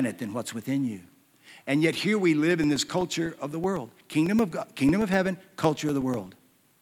than what's within you. And yet here we live in this culture of the world. Kingdom of God, kingdom of heaven, culture of the world.